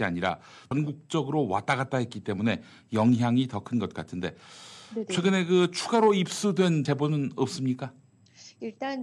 아니라 전국적으로 왔다 갔다 했기 때문에 영향이 더 큰 것 같은데 네네. 최근에 그 추가로 입수된 제보는 없습니까? 일단